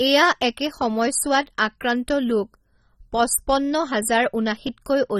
এয়া একে সময়ঠোৱাত আক্ৰান্ত লোক পঁচপন্ন হাজাৰ ঊনাশীতকৈ